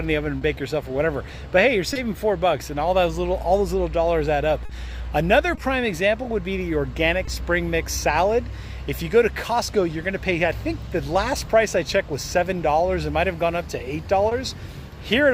in the oven and bake yourself or whatever. But hey, you're saving four bucks and all those little all those little dollars add up. Another prime example would be the organic spring mix salad. If you go to Costco, you're gonna pay, I think the last price I checked was $7. It might have gone up to $8. Here at